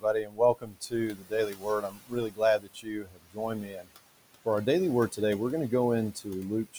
everybody, and welcome to the Daily Word. I'm really glad that you have joined me. And for our Daily Word today, we're going to go into Luke